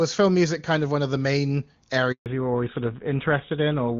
Was film music kind of one of the main areas you were always sort of interested in, or